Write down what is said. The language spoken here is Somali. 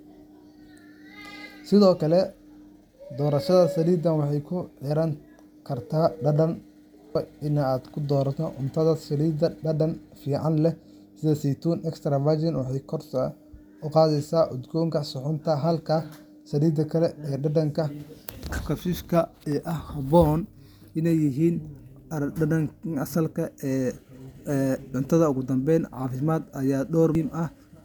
saliiddu ay ahaato mid caafimaad leh oo nafaqo leh, gaar ahaan haddii si joogto ah loo isticmaalo. Marka laga fiiriyo dhinacyadan, waxaad si sax ah u dooran kartaa saliid ku habboon suxuunta aad karineyso, si aad u hesho